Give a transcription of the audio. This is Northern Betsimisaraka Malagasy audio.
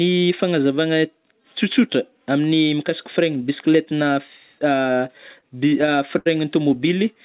Ny fagnazavagna tsotsotra amin'ny mikasiky frein bisikleta na f- a bi a frein-na tômobily